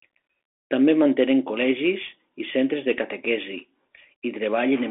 També mantenen col·legis i centres de catequesi, i treballen